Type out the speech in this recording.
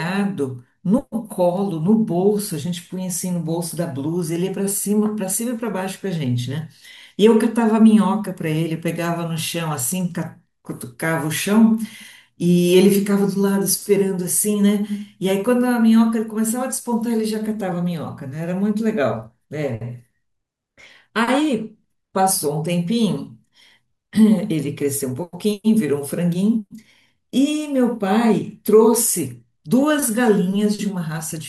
criado no colo, no bolso, a gente punha assim no bolso da blusa, ele ia para cima, para cima e para baixo com a gente, né? E eu catava minhoca para ele, pegava no chão assim, ca- cutucava o chão e ele ficava do lado esperando assim, né? E aí quando a minhoca ele começava a despontar, ele já catava a minhoca, né? Era muito legal, né? Aí passou um tempinho, ele cresceu um pouquinho, virou um franguinho. E meu pai trouxe duas galinhas de uma raça